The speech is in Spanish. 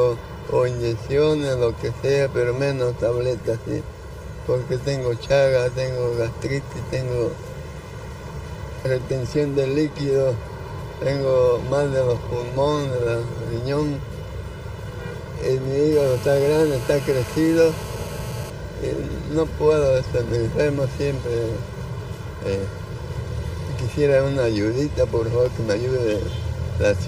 o inyecciones, lo que sea, pero menos tabletas, porque tengo chaga, tengo gastritis, tengo retención de líquido, tengo mal de los pulmones, de riñón, y eh, mi hígado está grande, está crecido, no puedo estar siempre. Eh, quisiera una ayudita, por favor, que me ayude la